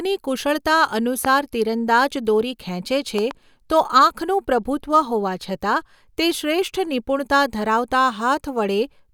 કુશળતા અનુસાર તીરંદાજ દોરી ખેંચે છે, તો આંખનું પ્રભુત્વ હોવા છતાં તે શ્રેષ્ઠ નિપુણતા ધરાવતા હાથ વડે